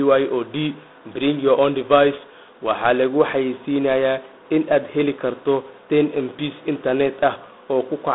waxa luguxayisanaya in ad heli karto internet